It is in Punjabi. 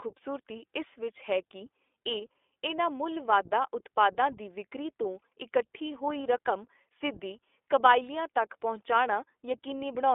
ਖ਼ੂਬਸੂਰਤੀ ਇਸ ਵਿੱਚ ਹੈ ਕਿ, ਇਹ ਇਨ੍ਹਾਂ ਮੁੱਲ ਵਾਧਾ ਉਤਪਾਦਾਂ ਦੀ ਵਿਕਰੀ ਤੋਂ ਇਕੱਠੀ ਹੋਈ ਰਕਮ ਸਿੱਧੀ ਕਬਾਇਲਿਆਂ ਤੱਕ ਪਹੁੰਚਾਉਣਾ ਯਕੀਨੀ